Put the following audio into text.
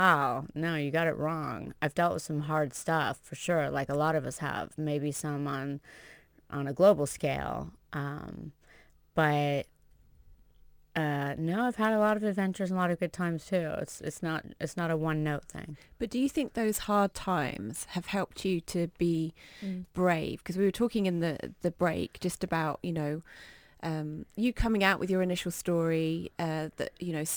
"Pal, no, you got it wrong. I've dealt with some hard stuff for sure. Like a lot of us have. Maybe some on on a global scale." Um, but uh, no, I've had a lot of adventures and a lot of good times too. It's it's not it's not a one note thing. But do you think those hard times have helped you to be mm. brave? Because we were talking in the the break just about you know. Um, you coming out with your initial story uh, that you know